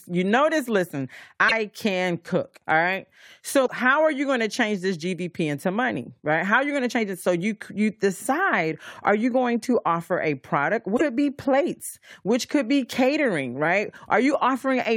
you notice, listen, I can cook. All right. So how are you going to change this GVP into money, right? How are you going to change it? So you you decide, are you going to offer a product, which could be plates, which could be catering, right? Are you offering a